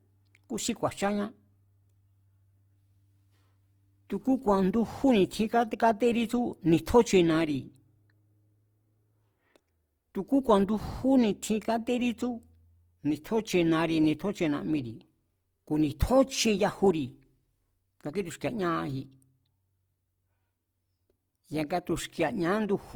kúsín ku̱a̱jcháñá, tu̱kúku̱a̱n ndujú ni̱tjin katérí tsú, ni̱tjóche na̱ari̱, tu̱kúku̱a̱n ndujú ni̱tin kátérí tsú, ni̱tjóche na̱ari̱, ni̱tjóche na̱'miri̱, ku̱ ni̱tjóche yajuri̱ nga kítu̱xki̱e̱a̱ ñáíji ya̱nga tu̱xki̱e̱a̱ ña̱á ndujú